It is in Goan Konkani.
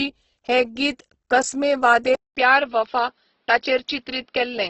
हें गीत कस्मे वादे प्यार वफा ताचेर चित्रीत केल्लें.